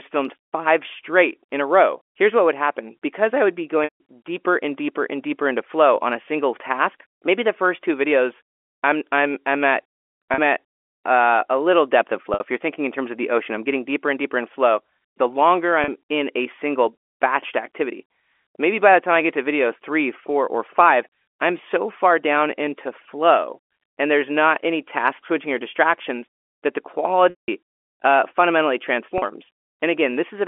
just filmed five straight in a row, here's what would happen. Because I would be going deeper and deeper and deeper into flow on a single task, maybe the first two videos I'm I'm I'm at I'm at uh, a little depth of flow. If you're thinking in terms of the ocean, I'm getting deeper and deeper in flow. The longer I'm in a single batched activity, Maybe by the time I get to video three, four, or five, I'm so far down into flow and there's not any task switching or distractions that the quality uh, fundamentally transforms. And again, this is